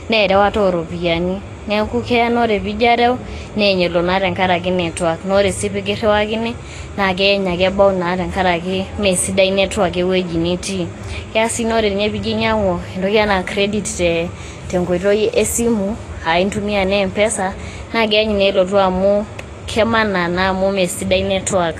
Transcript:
naa erewata o ropiani neeku ore pee ijo areu neeny elo naa tenkaraki a network naa ore sii peekiriwakini naake eeny ake ebau tenkaraki meesidai naa network ewueji nitii. Keyaa sii ore nye piijo inyang'u entoki enaa credit te nkoitoi e simu aake intumia naa empesa naake eeny naa elotu amu kemana naa amu meesidai naa network